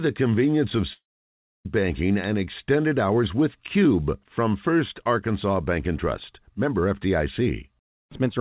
the convenience of week banking and extended hours with Cube from First Arkansas Bank and Trust, member FDIC. Spencer